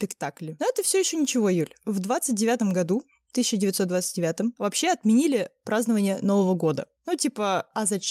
спектакли. Но это все еще ничего, Юль. В 29 году 1929 вообще отменили празднование Нового года. Ну типа, а